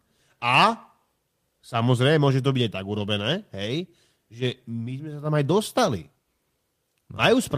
A samozrejme, môže to byť aj tak urobené, hej, že my sme sa tam aj dostali. No. Majú